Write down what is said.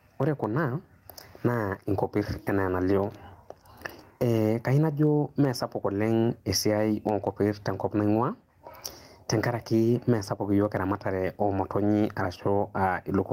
Ore kunaa naa inkopirr enaa enalio, ee kainajo meesapuk oleng' esiai onkopirr tenkop naing'uaa tengaraki meesapuk iyiok eramatare omotonyii arashu aa